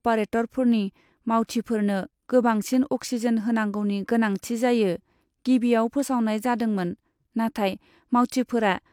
अपारेटरफोरनि मावथिफोरनो गोबांसिन अक्सिजेन होनांगौनि गोनांथि जायो, गिबियाव फोसावनाय जादोंमोन, नाथाय मावथिफोरा